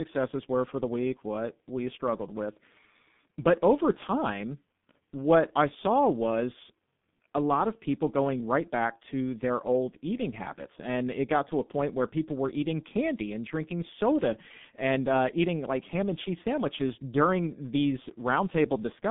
successes were for the week, what we struggled with. But over time, what I saw was a lot of people going right back to their old eating habits. And it got to a point where people were eating candy and drinking soda and uh, eating like ham and cheese sandwiches during these roundtable